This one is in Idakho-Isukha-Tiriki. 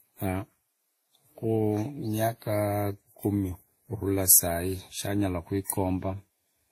ku miaka mumi kurula sai shangara kuikomba